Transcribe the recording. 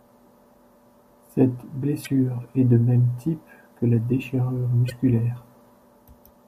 Cette blessure est de même type que la déchirure musculaire.